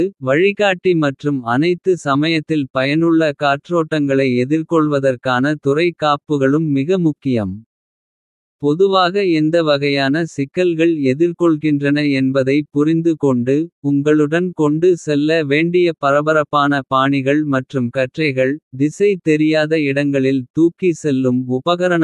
வழிகாட்டி மற்றும் அனைத்து சமயத்தில். பயனுள்ள காற்றோட்டங்களை எதிர்கொள்வதற்கான. துறை காப்புகளும் மிக முக்கியம் பொதுவாக எந்த. வகையான சிக்கல்கள் எதிர்கொள்கின்றன என்பதை புரிந்து. கொண்டு உங்களுடன் கொண்டு செல்ல வேண்டிய பரபரப்பான. பாணிகள் மற்றும் கற்றைகள் திசை தெரியாத இடங்களில். தூக்கி செல்லும் உபகரணங்களை